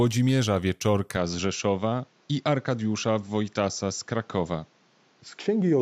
Włodzimierza Wieczorka z Rzeszowa i Arkadiusza Wojtasa z Krakowa. Z księgi